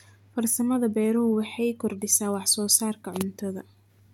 Farsamada beeruhu waxay kordhisaa wax soo saarka cuntada.